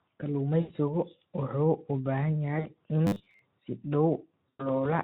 Kalluumeysigu wuxuu u baahan yahay in si dhow loola